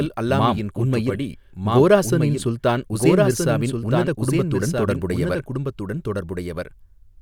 அல்லாமியின் கூற்றுப்படி, மாம் உண்மையில் கோராசனின் சுல்தான் உசேன் மிர்சாவின் உன்னத குடும்பத்துடன் தொடர்புடையவர்.